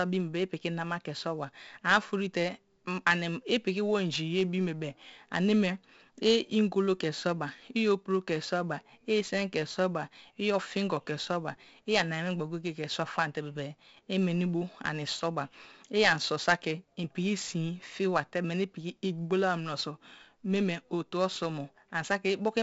bin belbe a piku nama te sua wa aniofori te ipiki iwo inji ye bim be̱be̱ awe me i ingolo the sua ba i opuro he sua ba sam he sua bu a ofingo ke suaba i and ayi meb gba goye goye ke sua faute be̱be̱ a memi bo ami so̱ba, i ani so saki im piki sim fewa te meni piki igbola wa menoso meme owu i